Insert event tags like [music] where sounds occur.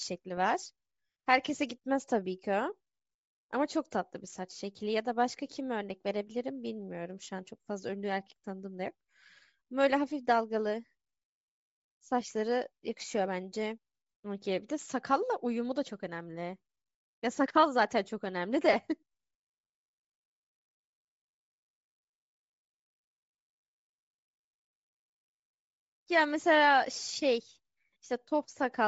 şekli var. Herkese gitmez tabii ki o. Ama çok tatlı bir saç şekli ya da başka kime örnek verebilirim bilmiyorum. Şu an çok fazla ünlü erkek tanıdığım da yok. Böyle hafif dalgalı Saçları yakışıyor bence. Okey. Bir de sakalla uyumu da çok önemli. Ya sakal zaten çok önemli de. [laughs] Ya mesela şey işte top sakallı